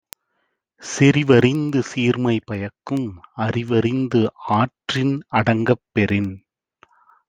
செறிவறிந்து சீர்மை பயக்கும் அறிவறிந்து ஆற்றின் அடங்கப் பெறின்